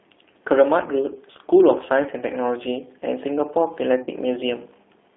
Keramat Road School of Science and Technology and Singapore Philatelic Museum